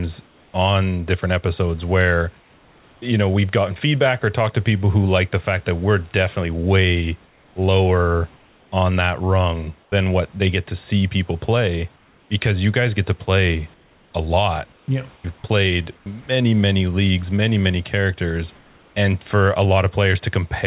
on different episodes where you know, we've gotten feedback or talked to people who like the fact that we're definitely way lower on that rung than what they get to see people play because you guys get to play a lot. Yeah. You've played many, many leagues, many, many characters and for a lot of players to compare